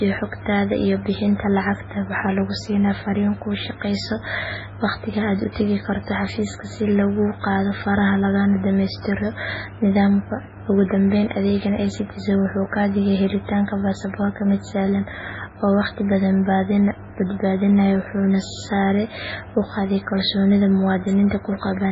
xogtaada iyo bixinta lacagta waxaa lagu siinaa fariin kuu sheegaysa waqtiga aad u tagi karto xafiiska si laguu qaado faraha lagana dhammaystiro nidaamka. Ugu dambayn adeeggan eCitizen wuxuu ka dhigay helitaanka baasaborka mid sahlan oo waqti badan badbaadinaya wuxuuna sare u qaaday kalsoonida muwaadiniinta ku qabaan